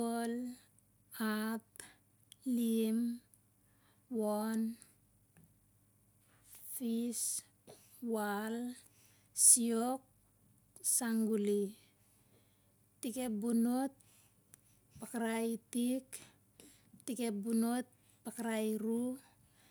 tol, hat, lim, won, fis, wal, siok, sanguli tik ep bonot pakrai itik, tik ep bonot pakrai iru,